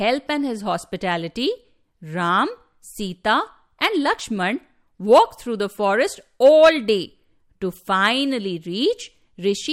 help and his hospitality, Ram, Sita, and Lakshman walked through the forest all day to finally reach Rishi